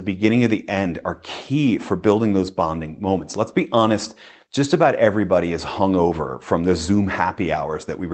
beginning of the end are key for building those bonding moments. Let's be honest just about everybody is hungover from the Zoom happy hours that we were